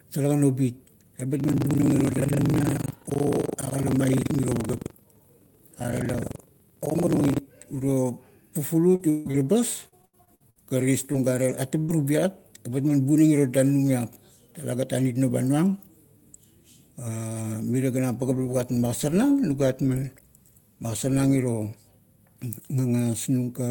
talagan obit, ebat man bunang iro danunumiap o aga la mait miroo pagap. Are la, ogimarung it uro fufulut, kiribas, ga tiestung gare, atabo tubiat, ebat man bunang iro danunimiap, talagat anit noba nuang mirie ganam pagap labuat magasarnang, nugat man, magasarnang iro gagasnung